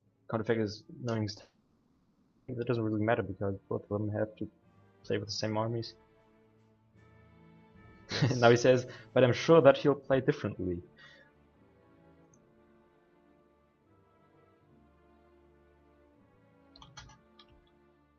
Counterfact is knowing his tactic think that doesn't really matter because both of them have to play with the same armies. now he says, but I'm sure that he'll play differently.